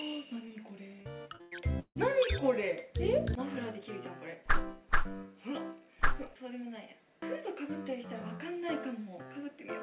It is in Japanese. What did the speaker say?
これ何これえマフラーできるじゃんこれほらそうでもないやフードかぶったりしたら分かんないかもかぶってみよう